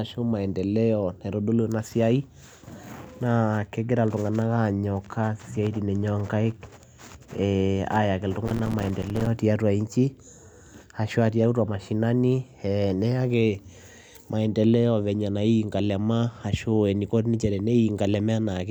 ashu maendeleo naitodolu ena siai naa kegira iltung'anak aanyok aas isiaitin enye oo nkaek ee ayaki iltung'anak maendeleo tiatua nchi ashu a tiatua mashinani ee neyaki maendelo venye naii nkalema ashu eniko ninche teneiii nkalema enaake,